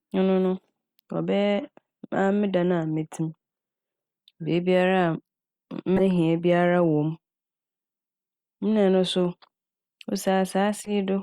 ɔno no ɔbɛyɛ maa me dan a metse m' beebiara mehia biara wɔ m'. Nna ɔno so osi asaase yi do,